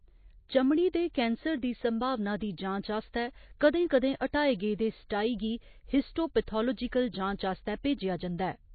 चमड़ी दे कैंसर दी संभावना दी जांच आस्तै कदें कदें हटाए गेदे स्टाई गी हिस्टोपैथोलाजिकल जांच आस्तै भेजेआ जंदा ऐ।